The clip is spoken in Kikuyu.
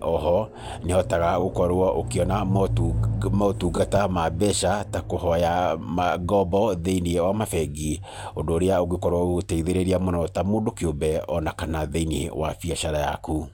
o ho nĩũhotaga gũkorwo ũkĩona motungata ma mbeca ta kũhoya ngombo thĩ-inĩ wa mabengi, ũndũ ũrĩa ũngĩkorwo ũgĩteithĩrĩria mũno ta mũndũ kĩũmbe o na kana thĩ-inĩ wa biacara yaku.